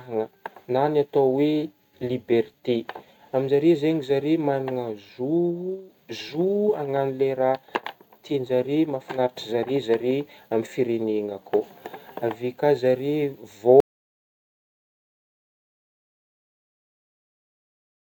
na ny atao hoe liberté, amin'zare zegny zare manana zoho-zo anagno le raha tianzare ,mahafinaritra zare zare amin'gny firenegna akao, avy eo ka zare vôla